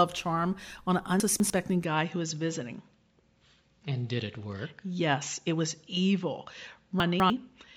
charm on an unsuspecting guy who is visiting. And did it work? Yes, it was evil. Ronnie,